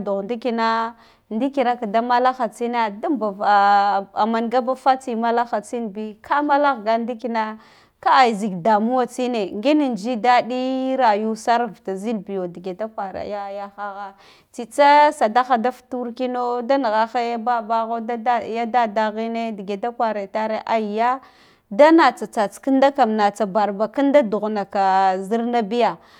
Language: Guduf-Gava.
dugh ndikina ndikira kada malahatsina dum ahh a manga ba fatsi malaha tsinbi ka mahah gandi kina kai zik damuwa tsine ngin jidaɗi rayuwa sar futa zilbiyo dige da kwara ya yahagha tsitsa sadahha da futur kina da nighaha ya babba ho dadd ya dadaghine dige da kwara itare agga da natsa tsats kinda kam natsa barba kinda dughun ka zirnabiya